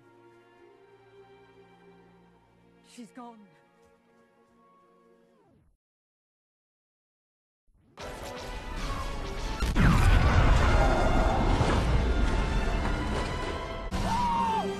She's gone. That's